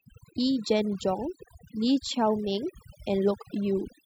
Yee Jenn Jong Lee Chiaw Meng and Loke Yew